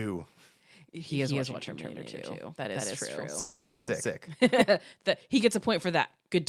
He is watching Terminator 2. That is true. Sick. that he gets a point for that. Good